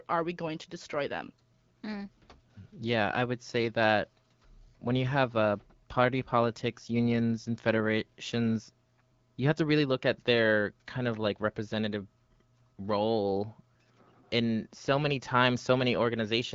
are we going to destroy them? Mm. Yeah, I would say that when you have uh, party politics, unions, and federations, you have to really look at their kind of like representative role in so many times so many organizations